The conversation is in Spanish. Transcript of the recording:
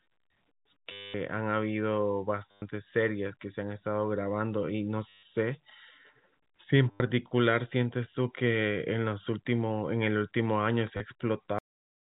que han habido bastantes series que se han estado grabando y no sé si en particular sientes tú que en los últimos, en el último año se ha explotado